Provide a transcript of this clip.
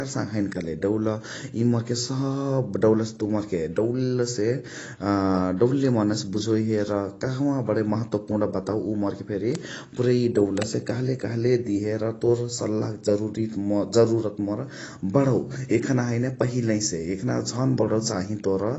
साङे हैने कर्ले डौल इ मोरके सबह तुइ मोरके डौलसे तुइ मोरके डौलसे अ डौले मनसे बुझोहिहे र कहवा बणै महत्वपुण उ बतवा फेरी पुरै डहुलसे कहले कहले दिहे र । हसे तोर सलाह क जरुरी जरुरत बणौ एखन हैने पहिलहिसे । एखना झज बणौ चाहे तोर